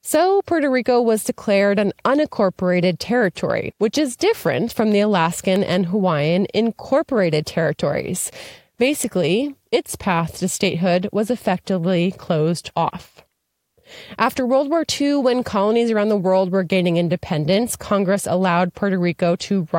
So, Puerto Rico was declared an unincorporated territory, which is different from the Alaskan and Hawaiian incorporated territories. Basically, its path to statehood was effectively closed off. After World War II, when colonies around the world were gaining independence, Congress allowed Puerto Rico to